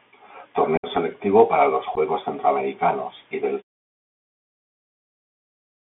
Torneo selectivo para los Juegos Centroamericanos y del Caribe en Maracaibo, Venezuela.